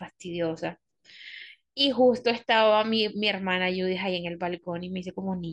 fastidiosa. Y justo estaba mi, mi hermana Judith ahí en el balcón y me dice como, niña,